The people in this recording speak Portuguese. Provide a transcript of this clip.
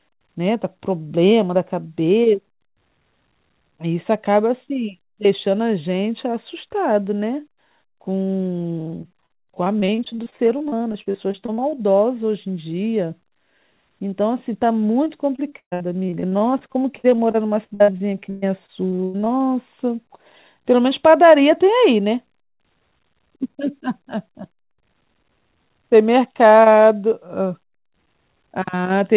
né? Tá com problema da cabeça. E Isso acaba, assim, deixando a gente assustado, né? Com, com a mente do ser humano. As pessoas estão maldosas hoje em dia. Então, assim, tá muito complicado, amiga. Nossa, como eu queria morar numa cidadezinha que nem a sua. Nossa. Pelo menos padaria tem aí, né? Tem mercado. Ah, tem